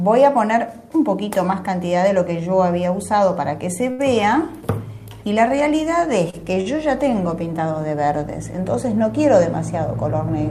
Voy a poner un poquito más cantidad de lo que yo había usado para que se vea. Y la realidad es que yo ya tengo pintado de verdes, entonces no quiero demasiado color negro.